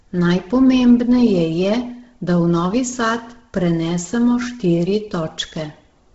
Najpomembneje je, da v Novi Sad prenesemo štiri točke.